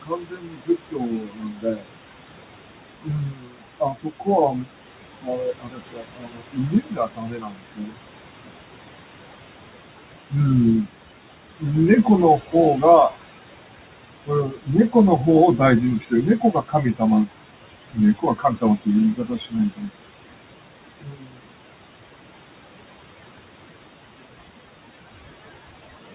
完全に仏教なんで、うん。あそこは、あれ、あれですよ。あの、犬がダメなんですよね。うん。猫の方が、うん、猫の方を大事にしてる。猫が神様、猫が神様っていう言い方はしないのかな。うん、